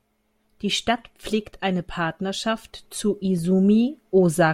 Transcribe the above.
Die Stadt pflegt eine Partnerschaft zu Izumi, Osaka,